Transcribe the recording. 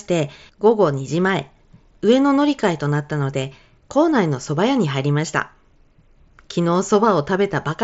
て午後2時前上野乗り換えとなったので校内の蕎麦屋に入りました昨日蕎麦を食べたばか